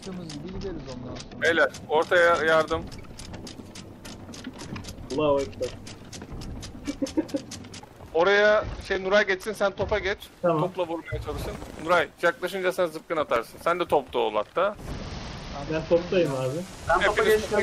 açtığımız gibi gideriz ondan sonra. Beyler ortaya yardım. Allah'a ekber. Oraya şey Nuray geçsin sen topa geç. Tamam. Topla vurmaya çalışın. Nuray yaklaşınca sen zıpkın atarsın. Sen de topta ol hatta. Ben toptayım abi. Ben topa Hepiniz topa geçtim.